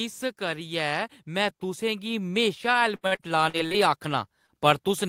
इस करियै में तुसें गी हमेशा हैलमट लाने लेई आखनां, पर तुस नेईं